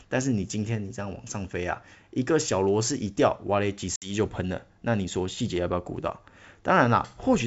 但是你今天你这样往上飞啊，一个小螺丝一掉，哇嘞，几十亿就喷了。那你说细节要不要顾到？当然啦，或许